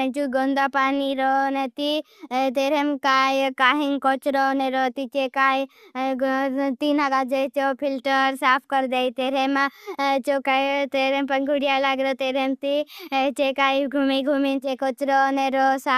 ने चो गंदा पानी रो नती। तेरेहें काई काई चेसुब फिल्टर ने लाग रोती। तेरेहें काई फिल्टर ने लाग रोती, तेरेहें काई पंगुडिया लाग रोती। तेरेहें काई गुमी गुमें काई चेसुब